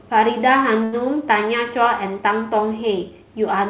Faridah Hanum Tanya Chua and Tan Tong Hye you are